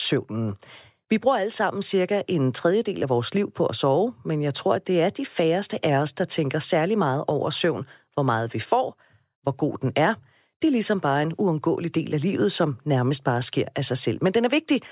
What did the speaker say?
søvnen. Vi bruger alle sammen cirka en tredjedel af vores liv på at sove, men jeg tror, at det er de færreste af os, der tænker særlig meget over søvn, hvor meget vi får, hvor god den er – det er ligesom bare en uundgåelig del af livet, som nærmest bare sker af sig selv. Men den er vigtig,